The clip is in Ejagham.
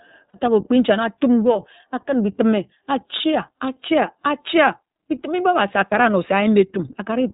atabe okpi nchane atup ngo okun bi itime ashē a ashē a ashē a. kpe itime mba obhasi akara áno se ayim etum akare